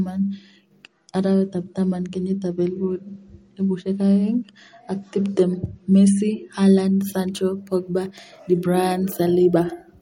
10.10.2020:Messi, Haaland, Sancho, Pogba, De Bruyne, Saliba